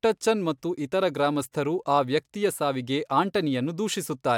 ಕುಟ್ಟಚ್ಚನ್ ಮತ್ತು ಇತರ ಗ್ರಾಮಸ್ಥರು ಆ ವ್ಯಕ್ತಿಯ ಸಾವಿಗೆ ಆಂಟನಿಯನ್ನು ದೂಷಿಸುತ್ತಾರೆ.